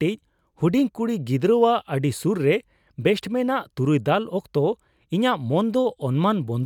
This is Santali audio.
ᱦᱩᱰᱤᱝ ᱠᱩᱲᱤ ᱜᱤᱫᱽᱨᱟᱹᱨᱟᱣᱟᱜ ᱟᱰᱤ ᱥᱩᱨ ᱨᱮ ᱵᱮᱴᱥᱢᱮᱱ ᱟᱜ ᱛᱩᱨᱩᱭ ᱫᱟᱞ ᱚᱠᱛᱚ ᱤᱧᱟᱹᱜ ᱢᱚᱱ ᱫᱚ ᱚᱱᱢᱟᱱ ᱵᱚᱱᱫᱚ